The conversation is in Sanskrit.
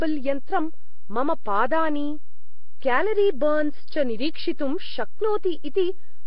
वेरबल्यन्त्रं मम पादानि क्यालरिबर्न्स् च निरीक्षितुं शक्नोति इति